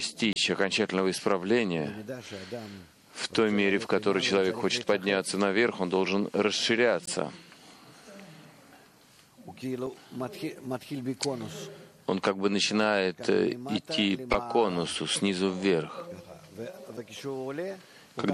достичь окончательного исправления, ну, а в той мере, в которой человек хочет подняться наверх, он должен расширяться он как бы начинает э, идти по конусу, снизу вверх. Когда